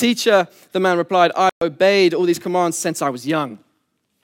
Teacher, the man replied, I've obeyed all these commands since I was young.